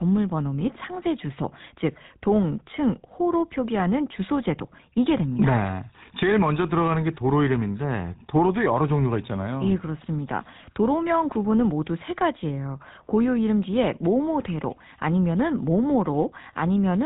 건물 번호 및 상세 주소, 즉 동, 층, 호로 표기하는 주소 제도 이게 됩니다. 네. 제일 먼저 들어가는 게 도로 이름인데 도로도 여러 종류가 있잖아요. 예, 그렇습니다. 도로명 구분은 모두 세 가지예요. 고유 이름 뒤에 모모대로 아니면은 모모로 아니면은